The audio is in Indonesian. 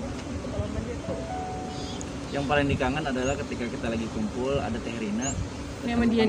gitu kalau mandi itu yang paling dikangen adalah ketika kita lagi kumpul ada Teh Rina ini sama dia